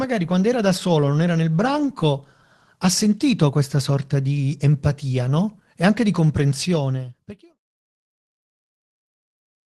magari quando era da solo, non era nel branco, ha sentito questa sorta di empatia, no? E anche di comprensione. Perché io l'ho sentito, queste cose tu le avverti, le